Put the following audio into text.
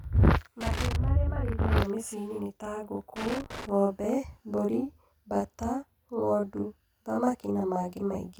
Mahiũ marĩa marĩithagio mĩciĩ-inĩ nĩ ta ngũkũ, ng'ombe, mbũri, mbata, ngondu, thamaki na mangĩ maingĩ.